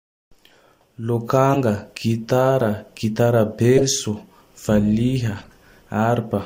Lokanga, gitara, gitara beso, valiha, harpa.